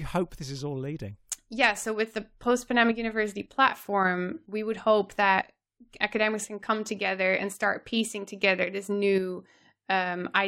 hope this is all leading? yeah, so with the post pandemic university platform, we would hope that academics can come together and start piecing together this new um,